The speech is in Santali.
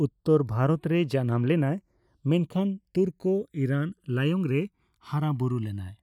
ᱩᱛᱛᱚᱨ ᱵᱷᱟᱨᱚᱛ ᱨᱮ ᱡᱟᱱᱟᱢ ᱞᱮᱱᱟᱭ ᱢᱮᱱᱠᱷᱟᱱ ᱛᱩᱨᱠᱳᱼᱤᱨᱟᱱ ᱞᱟᱭᱚᱝ ᱨᱮ ᱦᱟᱨᱟᱼᱵᱩᱨᱩ ᱞᱮᱱᱟᱭ ᱾